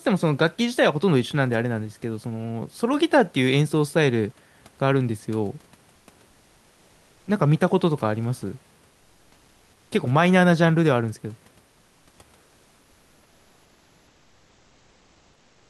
言ってもその楽器自体はほとんど一緒なんであれなんですけど、そのソロギターっていう演奏スタイルがあるんですよ。なんか見たこととかあります結構マイナーなジャンルではあるんですけど。